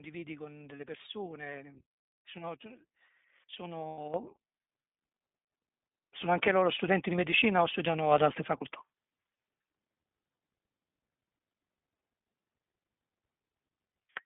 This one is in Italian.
condividi con delle persone, sono, sono- sono anche loro studenti di medicina o studiano ad altre facoltà?